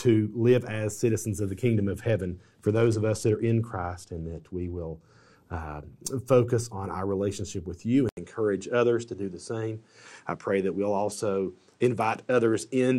to live as citizens of the kingdom of heaven for those of us that are in Christ, and that we will uh, focus on our relationship with you and encourage others to do the same. I pray that we'll also invite others